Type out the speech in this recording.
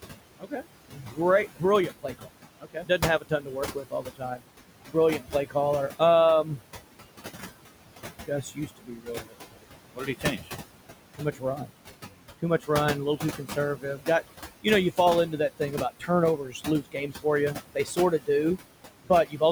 Okay. Great, brilliant play caller. Okay. Doesn't have a ton to work with all the time. Brilliant play caller. Um, Gus used to be really, really good. What did he change? Too much run. Hmm. Too much run, a little too conservative. Got you know, you fall into that thing about turnovers lose games for you. They sort of do, but you've